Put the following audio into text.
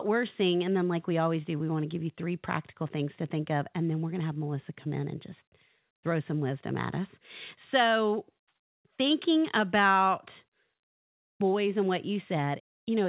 we're seeing and then like we always do we want to give you three practical things to think of and then we're going to have Melissa come in and just throw some wisdom at us so thinking about boys and what you said you know,